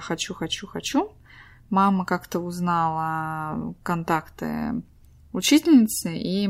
хочу, хочу, хочу. Мама как-то узнала контакты учительницы, и